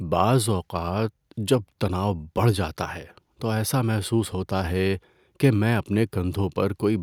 بعض اوقات، جب تناؤ بڑھ جاتا ہے تو ایسا محسوس ہوتا ہے کہ میں اپنے کندھوں پر کوئی